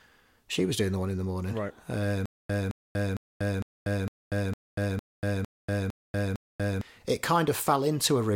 she was doing the one in the morning. Right. Um, it kind of fell into a